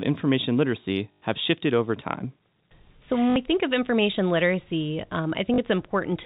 information literacy have shifted over time. So, when we think of information literacy, um, I think it's important to